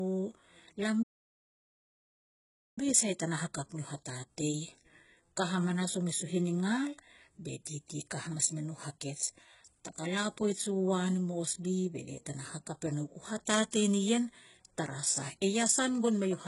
lam mei sai tana hakap miu hatatei. Ka hamanas u mes u hiningal, be titi ka hamas me nu hakej, taka la poij u uan i Moresby, be lia te na hakap e nouk u hatatei nien tara sah e iasan gon mei u